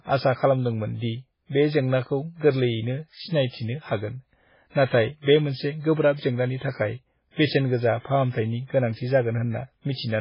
आसा खालामदोंमोन दि बे जेंनाखौ गोरलैयैनो सिनायथिनो हागोन, नाथाय बे मोनसे गोब्राब जेंनानि थाखाय बेसेन गोसा फाहामथायनि गोनांथि जागोन होन्ना मिथिनानै